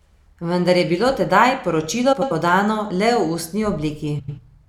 Vendar je bilo tedaj poročilo podano le v ustni obliki.